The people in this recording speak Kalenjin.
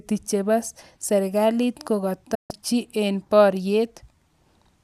chepo sarkit kokotaretjey eng poryet